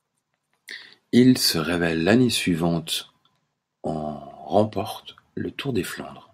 Il se révèle l'année suivante en remporte le Tour des Flandres.